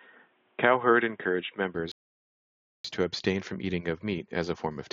Cowherd encouraged members to abstain from eating of meat as a form of